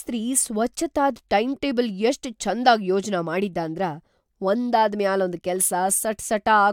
ಸ್ವಚ್ಛತಾದ್‌ timetable ಎಷ್ಟ್ ಛಂದಾಗ್ ಯೋಜ್ನ ಮಾಡಿದ್ದಾಂದ್ರ ಒಂದಾದ್ ಮ್ಯಾಲೊಂದ್ ಕೆಲ್ಸ ಸಟಾಸಟಾ